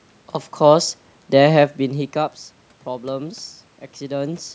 of course there have been hiccups problems accidents